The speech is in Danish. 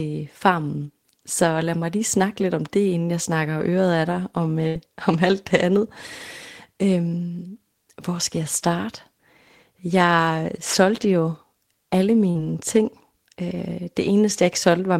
til farmen. Så lad mig lige snakke lidt om det, inden jeg snakker øret af dig om, øh, om alt det andet. Øhm, hvor skal jeg starte? Jeg solgte jo alle mine ting. Øh, det eneste, jeg ikke solgte, var